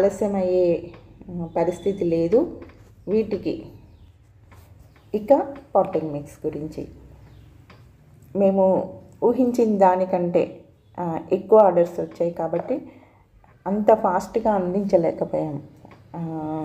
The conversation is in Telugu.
ఆలస్యం అయ్యే పరిస్థితి లేదు వీటికి ఇక పాటింగ్ మిక్స్ గురించి మేము ఊహించిన దానికంటే ఎక్కువ ఆర్డర్స్ వచ్చాయి కాబట్టి అంత ఫాస్ట్గా అందించలేకపోయాము